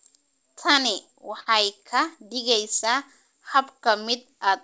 Tani waxay ka dhigaysaa habka mid aad